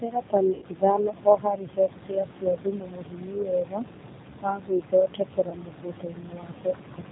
tani ithano o harĩ hektĩa cia thumu mũhinyu wega wa gwĩthondekera mũgũndainĩ wa thoroko